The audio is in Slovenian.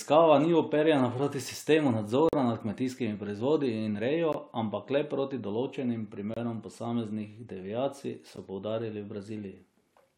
Preiskava ni uperjena proti sistemu nadzora nad kmetijskimi proizvodi in rejo, ampak le proti določenim primerom posameznih deviacij, so poudarili v Braziliji.